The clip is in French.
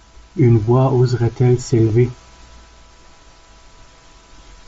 Une voix oserait-elle s’élever